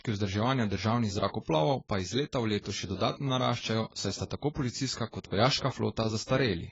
vzdrževanja državnih zrakoplovov pa iz leta v leto še dodatno naraščajo, saj sta tako policijska kot vojaška flota zastareli.